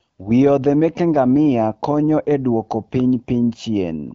Wiodhe meke ngamia konyo e duoko piny piny chien